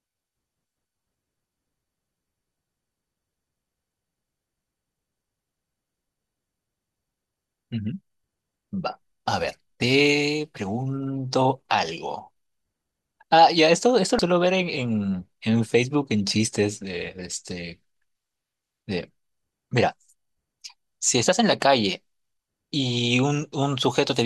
Ujú. Va. A ver, te pregunto algo. Ah, ya, esto, esto suelo ver en, en, en Facebook, en chistes de, de este, de, mira, si estás en la calle y un, un sujeto te